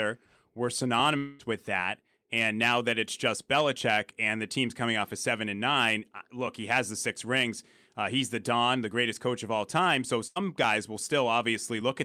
were synonymous with that. And now that it's just Belichick and the team's coming off a seven and nine, uh, look, he has the six rings. Uh, he's the Don, the greatest coach of all time. So some guys will still obviously look at